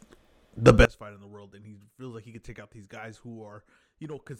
the best fighter in the world. And he feels like he could take out these guys who are you know